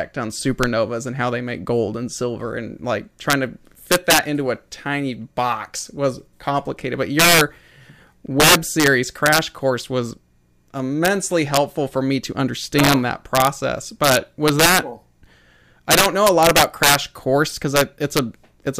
on supernovas and how they make gold and silver and like trying to fit that into a tiny box was complicated. But your web series crash course was immensely helpful for me to understand oh. that process. But was that cool. I don't know a lot about crash course because it's a it's